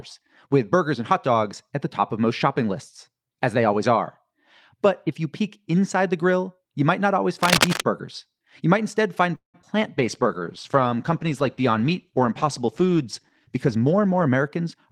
with burgers and hot dogs at the top of most shopping lists, as they always are. But if you peek inside the grill, you might not always find beef burgers. You might instead find plant based burgers from companies like Beyond Meat or Impossible Foods, because more and more Americans